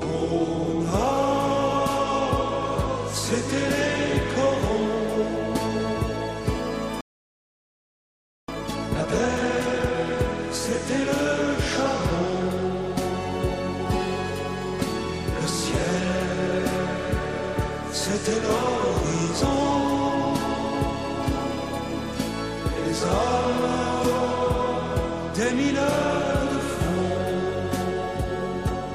oh c'était les corons, la terre, c'était le charbon, le ciel, c'était l'horizon, les hommes des mineurs